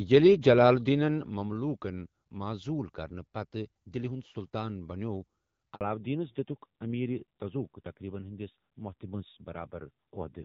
ییٚلہِ جلال الدینن مملوکَن معزوُل کرنہٕ پتہٕ دِلہِ ہُنٛد سُلطان بنٛیوٚو، علاؤالدینَس دِیتُک امیرِ تزوک تقریبن ہندِِس مٗحتِمس برابر اوحدٕ۔